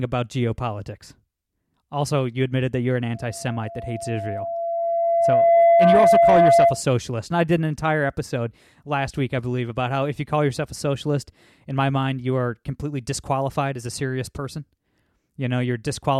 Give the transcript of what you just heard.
about geopolitics. Also, you admitted that you're an anti Semite that hates Israel. So, and you also call yourself a socialist. And I did an entire episode last week, I believe, about how if you call yourself a socialist, in my mind, you are completely disqualified as a serious person. You know, you're disqualified